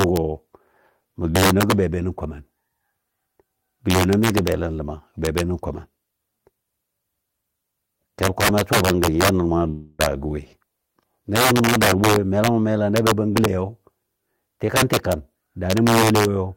jʊgɔ mə gələnɔ ga be be nən koman. Gələnɔ mi gə bele nən ləma gə be be nən koman. Kel Kwaamai a suwa bən gɔ yal nəl mʊna daagɔ woi, nan ya nəl mʊnɔ daagɔ woi mela mʊn mela na be ban gələyo, tikan tikan daani mʊ yɔle woiyo